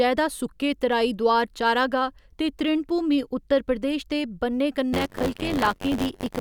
जैदा सुक्के तराई दुआर चारागाह् ते तृणभूमि उत्तर प्रदेश दे बन्ने कन्नै ख'लके लाकें दी इक